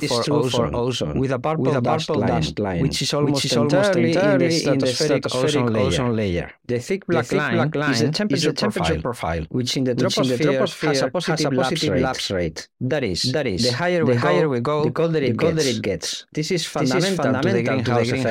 is true for ozone, with a purple dashed line, which is almost entirely in the stratospheric ozone layer. The thick black line is the temperature profile, which in the troposphere has a positive lapse rate. That is, the higher we go, the colder it gets. This is fundamental to the greenhouse